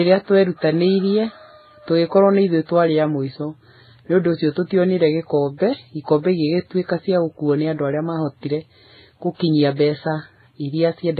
rĩrĩa twerutanĩirie, tũgĩkorwo nĩ ithue twarĩ a mũico, nĩ ũndũ ũcio tútionire gĩkombe, ikombe igĩgĩtuĩka cia gũkuo nĩ andũ arĩa mahotire gũkinyia mbeca iria